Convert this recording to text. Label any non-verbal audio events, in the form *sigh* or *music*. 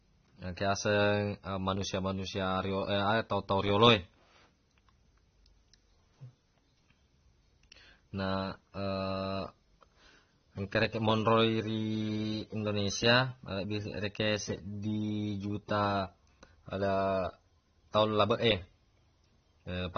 Na engka riyaseng manusia-manusia riyo- aga tau-tau riyoloe, *noise* na *hesitation* engka rekeng monroi ri indonesia nalebbi rekeng seddi juta ale- taung labeq e *hesitation*